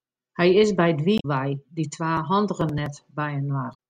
Hy is by it wiif wei, dy twa handigen net byinoar.